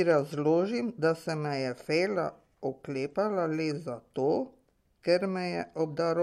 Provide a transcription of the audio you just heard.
razložim, da se me je Fela oklepala le zato, ker me je